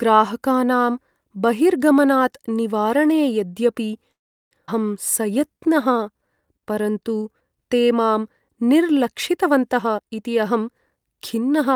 ग्राहकानां बहिर्गमनात् निवारणे यद्यपि अहं सयत्नः परन्तु ते मां निर्लक्षितवन्तः इति अहं खिन्नः